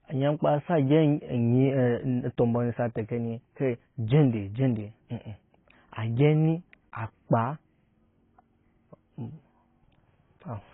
onyamkpa sa gyɛp otɔmbɔ sa tee o je ende je ende a gyɛp eni a kpaa